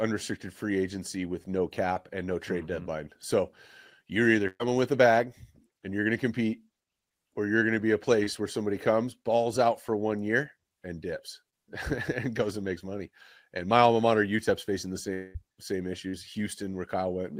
unrestricted free agency with no cap and no trade mm-hmm. deadline so you're either coming with a bag and you're going to compete or you're going to be a place where somebody comes, balls out for one year and dips and goes and makes money. And my alma mater, UTEP's facing the same same issues. Houston, where Kyle went,